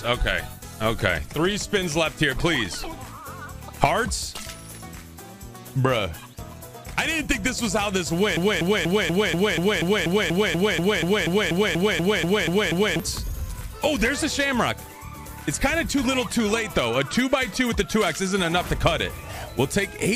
Okay. Okay. Three spins left here, please. Hearts? Bruh. I didn't think this was how this went. Hearts? Oh, there's a shamrock. It's kind of too little too late, though. A 2 by 2 with the 2x isn't enough to cut it. We'll take